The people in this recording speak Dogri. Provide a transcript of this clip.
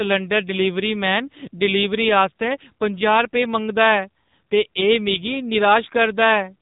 सलैंडर डलीवरी मैन डिलीवरी आस्तै पंजाह् रपेऽ मंगदा ऐ ते एह् मिगी निराश करदा ऐ।